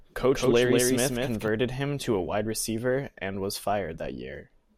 Coach Larry Smith converted him to a wide receiver and was fired that year.